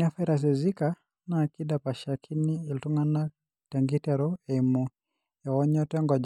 evirus ezika naa keidapashakini iltung'anak tenkiteru eimu eonyoto